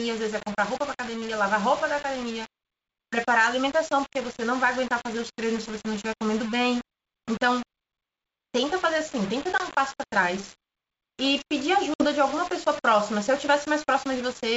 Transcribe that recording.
às vezes é comprar roupa para academia, lavar roupa da academia, preparar a alimentação, porque você não vai aguentar fazer os treinos se você não estiver comendo bem. Então, tenta fazer assim, tenta dar um passo para trás e pedir ajuda de alguma pessoa próxima. Se eu tivesse mais próxima de você,